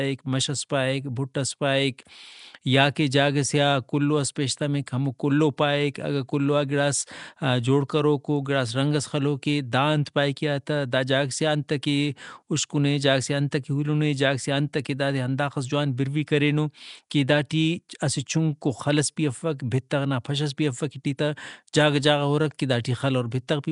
پائک مش پائک بُھٹ ئس پائک یا کہ جاگہ سے آ کُلو ئس پیشتمک ہمو کُلو پائک اگہ کُلو آ گڑاس جوڑ کروکو گڑاس رنگس خلوکے دا انت پائک ایہا تہ دا جاگہ سے آ انتکہ اُشکنے جاگہ سے آ انتکہ ہُولن اے جاگہ سے آ دادے ہنداخس جوان بروی کرینو کہ داٹی اسہ چُھنکو خَلس بھی افک بِتغ نا پشس بھی افک ایٹی تہ جاگہ جاگہ ہُرک داٹی خل اور بتغ بھی